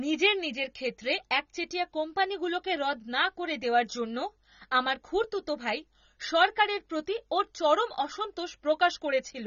নিজের নিজের ক্ষেত্রে একচেটিয়া কোম্পানিগুলোকে রদ না করে দেওয়ার জন্য আমার খুড়তুতো ভাই সরকারের প্রতি ওর চরম অসন্তোষ প্রকাশ করেছিল।